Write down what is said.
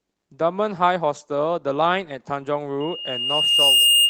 Dunman High Hostel The Line at Tanjong Rhu and Northshore Walk